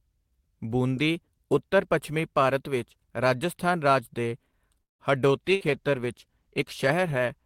ਬੂੰਦੀ ਉੱਤਰ ਪੱਛਮੀ ਭਾਰਤ ਵਿੱਚ ਰਾਜਸਥਾਨ ਰਾਜ ਦੇ ਹਡੋਤੀ ਖੇਤਰ ਵਿੱਚ ਇੱਕ ਸ਼ਹਿਰ ਹੈ